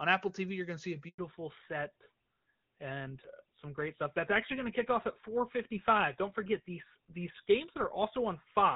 on Apple TV, you're gonna see a beautiful set and some great stuff. That's actually going to kick off at 4:55. Don't forget these these games that are also on Fox